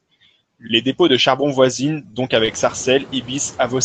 Les dépôts de charbon voisines donc avec sarcelles, ibis, avocettes,